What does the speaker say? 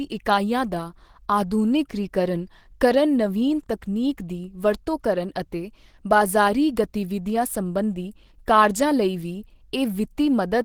ਇਕਾਈਆਂ ਦਾ ਆਧੁਨਿਕੀਕਰਨ ਕਰਨ ਨਵੀਨ ਤਕਨੀਕ ਦੀ ਵਰਤੋਂ ਕਰਨ ਅਤੇ ਬਾਜ਼ਾਰੀ ਗਤੀਵਿਧੀਆਂ ਸੰਬੰਧੀ ਕਾਰਜਾਂ ਲਈ ਵੀ ਇਹ ਵਿੱਤੀ ਮਦਦ